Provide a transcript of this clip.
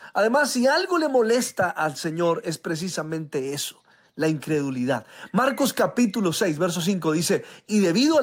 Además, si algo le molesta al Señor es precisamente eso, la incredulidad. Marcos capítulo 6, verso 5 dice, y debido a